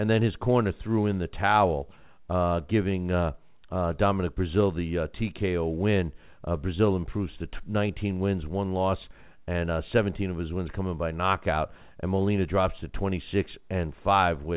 and then his corner threw in the towel, uh, giving uh, uh, Dominic Breazeale the TKO win. Breazeale improves to 19 wins, one loss, and 17 of his wins coming by knockout, and Molina drops to 26 and five with